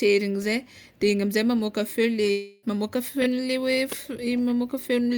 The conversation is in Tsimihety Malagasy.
zay de igny amizay mamoaka feo le mamoaka feonle f- mamoaka feonle